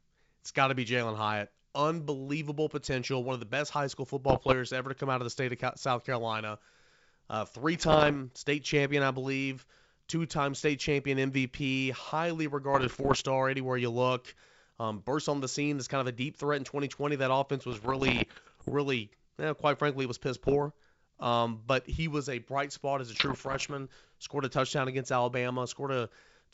It's got to be Jalen Hyatt unbelievable potential, one of the best high school football players ever to come out of the state of South Carolina. Uh, Three time state champion, I believe, two time state champion MVP, highly regarded four star anywhere you look. Um, burst on the scene as kind of a deep threat in 2020. That offense was really, really, eh, quite frankly, was piss poor. Um, but he was a bright spot as a true freshman. Scored a touchdown against Alabama. Scored a